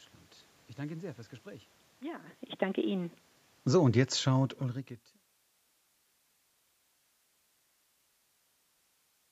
Deutschland. Ich danke Ihnen sehr fürs Gespräch. Ja, ich danke Ihnen. So, und jetzt schaut Ulrike Timm in die Feuilletons vom nächsten Tag. Mit Gott